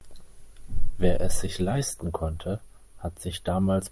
Wer es sich leisten konnte, hat sich damals mit